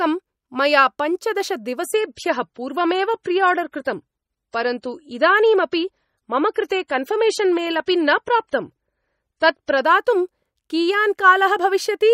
मया पञ्चदशदिवसेभ्यः पूर्वमेव प्रिआर्डर् कृतम्, परन्तु इदानीमपि मम कृते कन्फर्मेशन् मेल् अपि न प्राप्तम्, तत्प्रदातुं कियान् कालः भविष्यति?